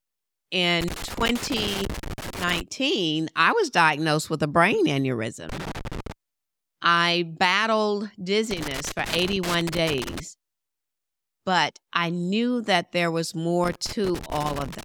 in 20 19, I was diagnosed with a brain aneurysm. I battled dizziness for 81 days, but I knew that there was more to all of that.